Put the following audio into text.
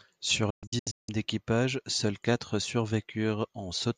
Sur les dix hommes d'équipage, seuls quatre survécurent en sautant